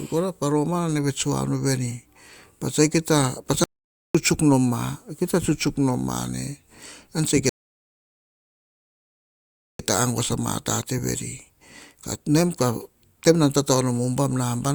vei kora pa romana, ne vets voa nu veni patsan tsutsuk noma, kita tsutsuk noma ne, ean tsa kita aguas a ma tate veri. Ka naim, ka, toim non tatao nom o ubom nabom,